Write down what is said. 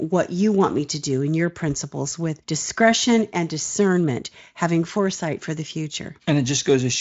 what you want me to do in your principles with discretion and discernment, having foresight for the future. And it just goes to show